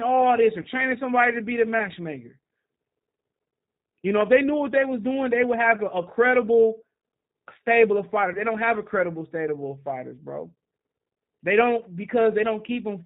all this, or training somebody to be the matchmaker. You know, if they knew what they was doing, they would have a, a credible stable of fighters. They don't have a credible stable of fighters, bro. They don't because they don't keep them